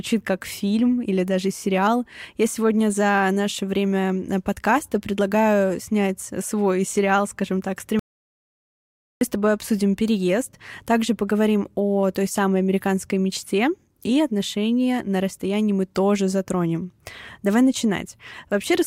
звучит как фильм или даже сериал, я сегодня за наше время э, подкаста предлагаю снять свой сериал, скажем так, с тремя Мы с тобой обсудим переезд, также поговорим о той самой американской мечте, и отношения на расстоянии мы тоже затронем. Давай начинать. Вообще